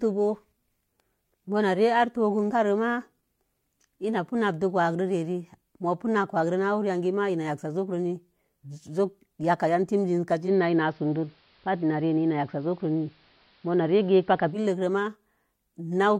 reare mona re'atokunka renk ma. ina pu nak dik wage re'are mo̱ pu nak wa ge'a re'are na ure'e’ yagii yaksa jokə yaka'a sə a zii nan n ina'a surdun batə ina rəni ina yaksa jokoni mona re gegək paka billək ma. Na'u